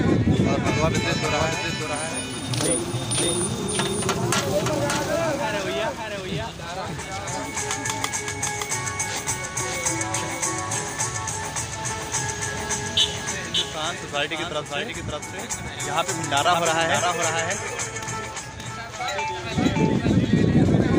और हलवा वितरित हो रहा है भैया हिंदुस्तान सोसाइटी की तरफ से यहाँ पे भंडारा हो रहा है